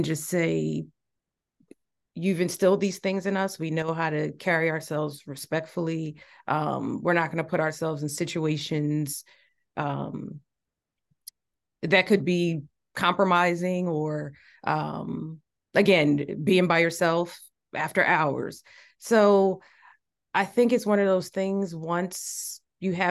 just say you've instilled these things in us we know how to carry ourselves respectfully um, we're not going to put ourselves in situations um, that could be compromising or um, again being by yourself after hours so i think it's one of those things once you have